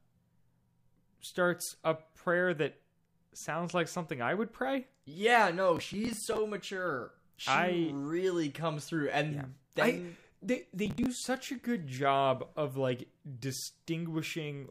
starts a prayer that sounds like something I would pray. Yeah, no, she's so mature. She I, really comes through, and yeah. then. I, they, they do such a good job of like distinguishing